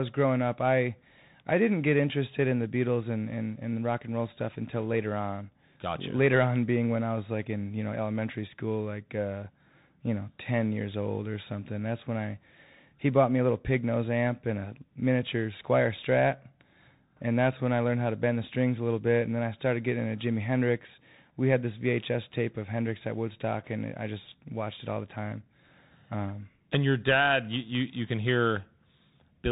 was growing up, I I didn't get interested in the Beatles and and, and rock and roll stuff until later on. Gotcha. Later on, being when I was like in you know elementary school, like. Uh, you know, 10 years old or something. That's when I, he bought me a little pig nose amp and a miniature Squier Strat. And that's when I learned how to bend the strings a little bit. And then I started getting into Jimi Hendrix. We had this VHS tape of Hendrix at Woodstock, and I just watched it all the time. Um, and your dad, you, you, you can hear